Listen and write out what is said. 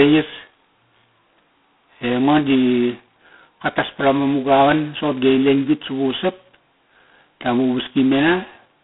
saraiyas, engon di, ka tas parama muga a qan soqop di a ileng bit savusap dap uvaski mena.